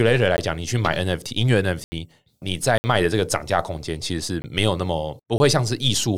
来讲，你去买 NFT 音乐 NFT，你在卖的这个涨价空间其实是没有那么不会像是艺术